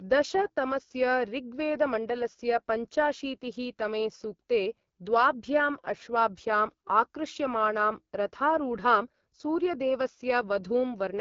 दश तमस्य ऋग्वेदमण्डलस्य पञ्चाशीतिः तमे सूक्ते द्वाभ्याम् अश्वाभ्याम् आकृष्यमाणां रथारूढां सूर्यदेवस्य वधूं